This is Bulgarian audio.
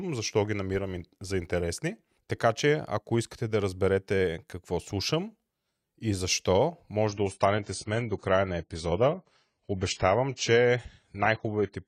защо ги намирам за интересни. Така че, ако искате да разберете какво слушам и защо, може да останете с мен до края на епизода. Обещавам, че най-хубавите